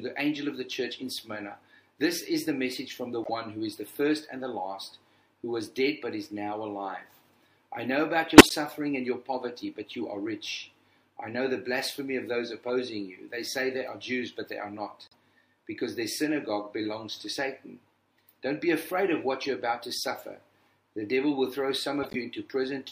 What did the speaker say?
the angel of the church in Smyrna. This is the message from the one who is the first and the last, who was dead but is now alive. I know about your suffering and your poverty, but you are rich. I know the blasphemy of those opposing you. They say they are Jews, but they are not because their synagogue belongs to Satan. Don't be afraid of what you're about to suffer. The devil will throw some of you into prison to